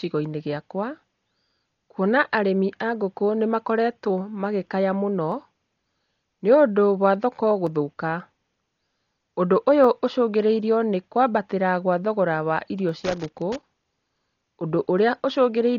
gĩcigo-inĩ gĩakwa, kuona arĩmi a ngũkũ nĩ makoretwo magĩkaya mũno, nĩũndũ wa thoko gũthũka, ũndũ ũyũ ũcũngĩrĩirio nĩ kwambatĩra gwa thogora wa irio cia ngũkũ, ũndũ ũrĩa ũcũngĩrĩirie